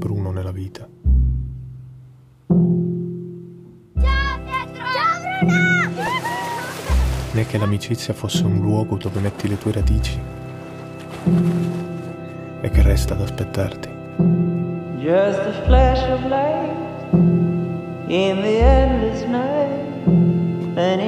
Bruno nella vita. Ciao Pietro! Ciao Bruno! Né che l'amicizia fosse un luogo dove metti le tue radici e che resta ad aspettarti. Just a flash of light in the endless night and